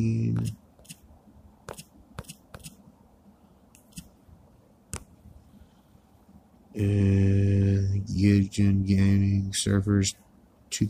And GigDjinn Gaming Surfers